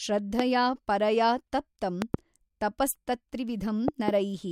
ಶ್ರದ್ಧಯಾ ಪರಯಾ ತಪ್ತಂ ತಪಸ್ತತ್ತ್ರಿವಿಧಂ ನರೈಃ।